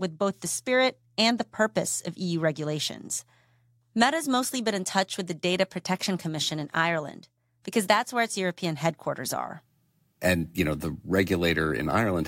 with both the spirit and the purpose of EU regulations. Meta's mostly been in touch with the Data Protection Commission in Ireland because that's where its European headquarters are. And, you know, the regulator in Ireland